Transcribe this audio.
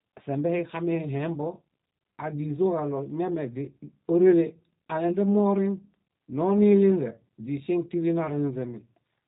Sembehe ixamihembo ádizoġaɭo miame źi- órere alenźemorin. Nonilinźe źiŝieŋ tíri narininźemi